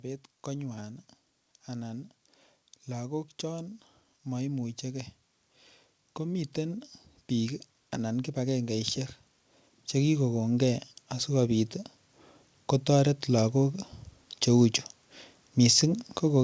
sobet konywan anan lagok chon maimuche ge ko miten bik Anan kibagengesiek Che kigon ge asikobit kotoret lagok Che uchu mising ko